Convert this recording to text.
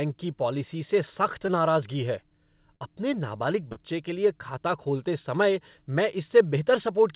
की पॉलिसी से सख्त नाराजगी है। अपने नाबालिग बच्चे के लिए खाता खोलते समय मैं इससे बेहतर सपोर्ट